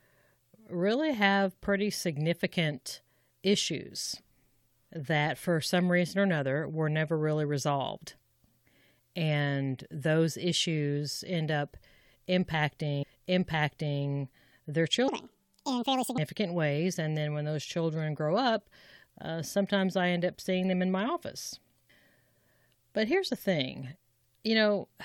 really have pretty significant issues that for some reason or another were never really resolved. And those issues end up impacting their children in fairly significant ways. And then when those children grow up, uh, sometimes I end up seeing them in my office. But here's the thing you know,